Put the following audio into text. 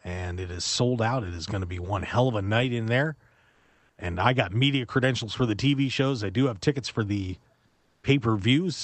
and it is sold out. It is going to be one hell of a night in there. And I got media credentials for the TV shows. I do have tickets for the pay per view,